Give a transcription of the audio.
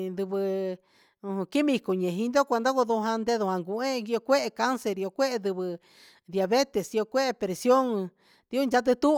ndivɨ quimico yee ji ndejio ndecuho ndeho jandivɨ io cuehe cancer io cuehe ndivɨ dibete io cuehe presin in ya ndu